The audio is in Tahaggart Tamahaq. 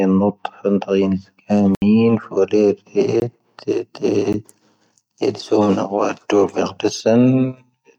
ⵜ'ⴰⴽⵀⴰⵜ. ⴰⵙⵉⴳⴻ.